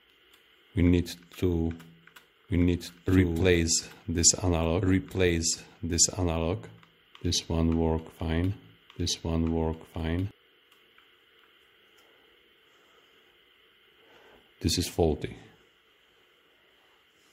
We need to replace this analog this one work fine this is faulty